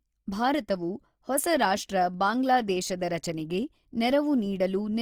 ಭಾರತವು ಹೊಸ ರಾಷ್ಟ್ರ ಬಾಂಗ್ಲಾದೇಶದ ರಚನೆಗೆ ನೆರವು ನೀಡಲು